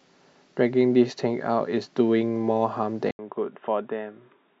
dragging this thing out is doing more harm than good for them